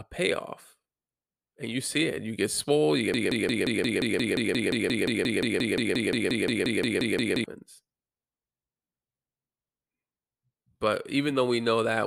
a payoff and you see it. You get swole, you get happens. But even though we know that,